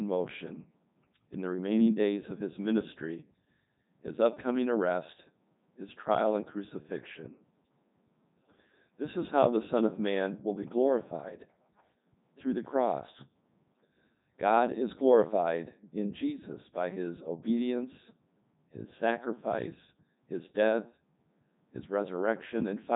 motion in the remaining days of his ministry, his upcoming arrest, his trial and crucifixion. This is how the Son of Man will be glorified through the cross. God is glorified in Jesus by his obedience, his sacrifice, his death, his resurrection, and